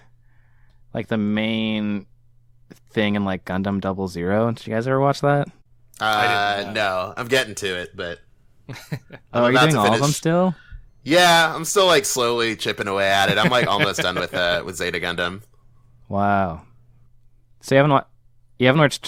like the main thing in like Gundam Double Zero. Did you guys ever watch that? Uh, no, I'm getting to it, but oh, are you doing all of them still? Yeah, I'm still like slowly chipping away at it. I'm like almost done with uh with Zeta Gundam. Wow. So you haven't watched you haven't watched